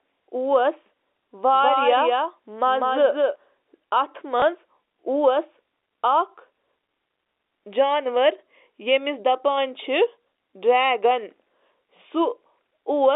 وُچھ ژٕ ٲسۍ آز ژھۄپہٕ، تہٕ بہٕ اوسُس صرف چیک اِن کرُن یژھان۔ کیٛاہ گَرَس منٛز چھےٚ سورُے